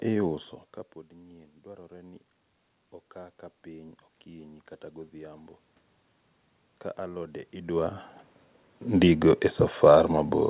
iuso ka pod nyien dwarore ni oka ka piny okinyi kata godhiambo( kaa alode idwa ndigo e safar mabor)